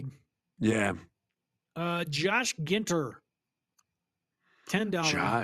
Yeah. Uh, Josh Ginter. Ten dollars. Josh